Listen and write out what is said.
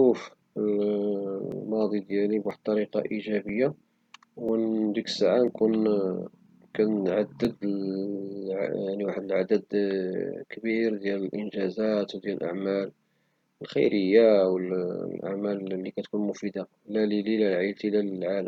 الماضي ديالي بواحد الطريقة إيجابية وديك الساعة نكون كنعدد واحد العدد كبير ديال الأنجازات وديال الأعمال الخيرية والأعمال لي كتكون مفيدة لا ليلي ولا لعائلتي ولا للعالم.